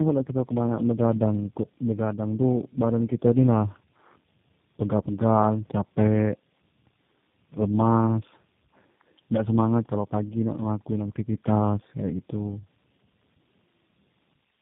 nyo kalo kito banyak begadang begadang tu badan kito ni lah pegal pegal, capek, lemas dak semangat kalo pagi nak ngelakuin aktivitas kayak gitu.